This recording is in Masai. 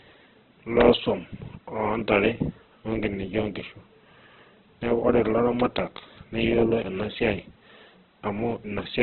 loo swuom ontare onkineji inkishu. Neeku ore ilaramatak neyiolo ena siai amu ina